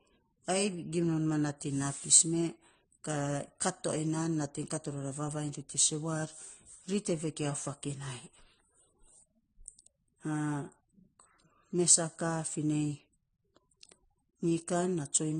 ayei gim non ma nating naa pis mee kat to ainy nan, nating kat rora vavainy ri te see war, ri te vegiau fokinai, mesa kaa finei nyi kan a tsoiny